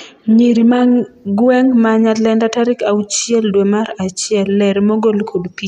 nyiri ma gweng' ma Nyalenda tarik auchiel dwe mar achiel ,ler mogol kod